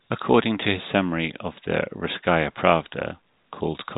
According to his summary of the "Russkaya Pravda" called